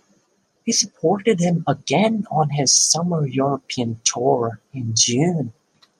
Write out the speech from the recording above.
He supported him again on his summer European Tour in June.